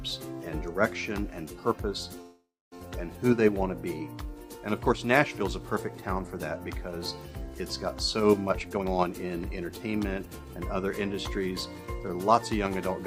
and direction and purpose and who they want to be. And of course, Nashville is a perfect town for that because it's got so much going on in entertainment and other industries. There are lots of young adult